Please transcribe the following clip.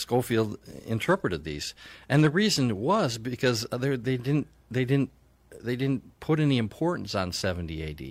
Scofield interpreted these, and the reason was because they didn't they didn't they didn't put any importance on 70 A.D.